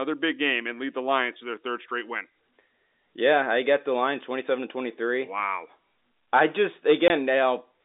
another big game and lead the Lions to their third straight win? Yeah, I got the line 27 to 23. Wow. I just again now